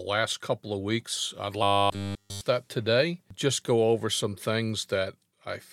last couple of weeks. I'd like to discuss that today. Just go over some things that I